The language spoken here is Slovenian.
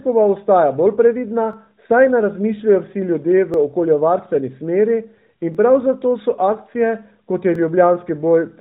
ostaja bolj previdna, saj ne razmišljajo vsi ljudje v okoljevarstveni smeri, in prav zato so akcije, kot je ljubljanski boj